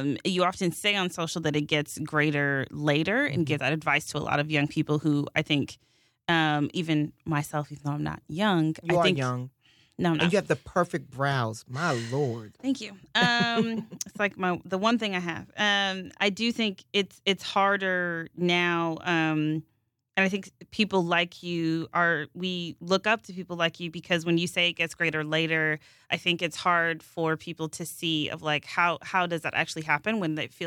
you often say on social that it gets greater later and mm-hmm. give that advice to a lot of young people who I think um, even myself, even though I'm not young, you I are think, young. No, no. And you have the perfect brows. My lord. Thank you. Um, it's like my the one thing I have. Um, I do think it's it's harder now. Um, and I think people like you are we look up to people like you because when you say it gets greater later, I think it's hard for people to see of like how how does that actually happen when it feels